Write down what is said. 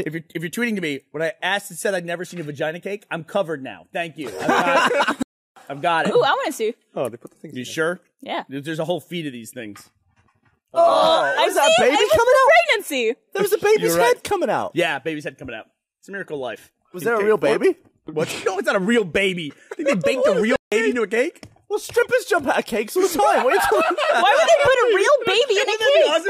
If you're, if you're tweeting to me, when I asked and said I'd never seen a vagina cake, I'm covered now. Thank you. I've got it. Ooh, I want to see. Oh, they put the things. You sure? Yeah. There's, there's a whole feed of these things. Oh, oh I was that baby coming out? Pregnancy. There was a baby's right. head coming out. Yeah, baby's head coming out. It's a miracle life. Was there a real baby? What? no, it's not a real baby. I think they baked a real baby into a cake. Well, strippers jump out of cakes all the time. What are you talking about? Why would they put a real baby in a cake? Awesome